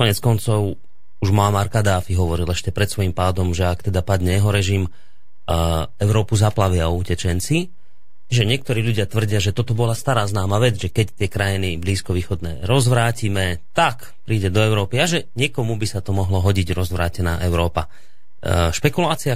Konec koncov už Muammar Kadáfi hovoril ešte pred svojim pádom, že ak teda padne jeho režim, Európu zaplavia utečenci, že niektorí ľudia tvrdia, že toto bola stará známa vec, že keď tie krajiny blízkovýchodné rozvrátime, tak príde do Európy a že niekomu by sa to mohlo hodiť rozvrátená Európa. E, špekulácia,